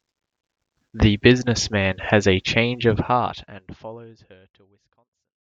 The businessman has a change of heart and follows her to Wisconsin.